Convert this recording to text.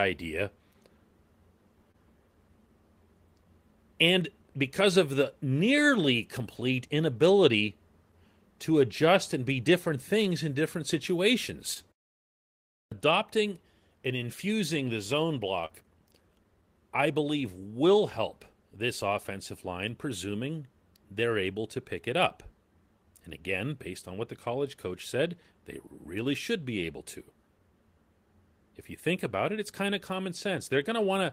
idea. And because of the nearly complete inability to adjust and be different things in different situations. Adopting and infusing the zone block, I believe, will help this offensive line, presuming they're able to pick it up. And again, based on what the college coach said, they really should be able to. If you think about it, it's kind of common sense. They're going to want